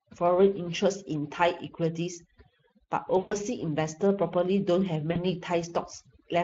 foreign interest in Thai equities but overseas investors probably don't have many Thai stocks left